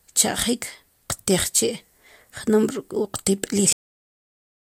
Kcheq'jik qtij chi jnum rik' wu qtiplil